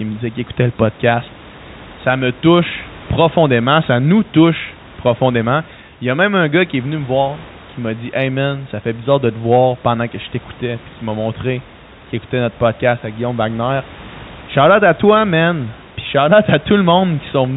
me disaient qu'ils écoutaient le podcast, ça me touche profondément, ça nous touche profondément. Il y a même un gars qui est venu me voir qui m'a dit Hey man, ça fait bizarre de te voir pendant que je t'écoutais, puis qui m'a montré qu'il écoutait notre podcast à Guillaume Wagner. Shout à toi, man. Puis shout à tout le monde qui sont